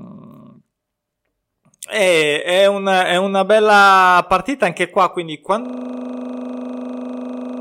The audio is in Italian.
e, eh, è, una, è una bella partita anche qua, quindi quando vista